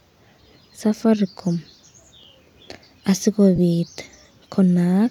safaricom asikobit akonaak